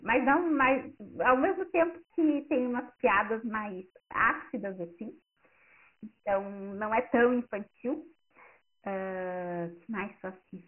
mas não, mas tipo, ao mesmo tempo que tem umas piadas mais ácidas, assim, então não é tão infantil. Ah, que mais que eu assisto?